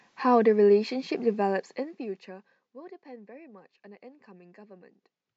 how the relationship develops in future will depend very much on the incoming government